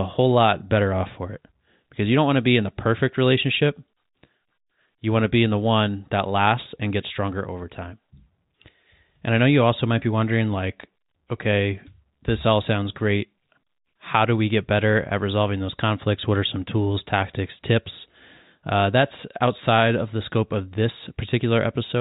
whole lot better off for it. Because you don't want to be in the perfect relationship. You want to be in the one that lasts and gets stronger over time. And I know you also might be wondering, like, okay, this all sounds great. How do we get better at resolving those conflicts? What are some tools, tactics, tips? Uh, that's outside of the scope of this particular episode,